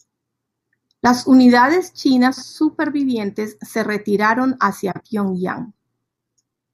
Las unidades chinas supervivientes se retiraron hacia Pyongyang.